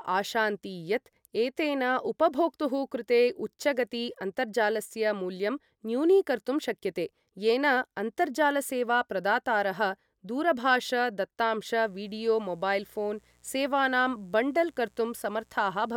आशान्ति यत् एतेन उपभोक्तुः कृते उच्चगति अन्तर्जालस्य मूल्यं न्यूनीकर्तुं शक्यते, येन अन्तर्जाल सेवा प्रदातारः दूरभाष दत्तांश वीडियो मोबाइल फोन सेवानां बण्डल् कर्तुं समर्थाः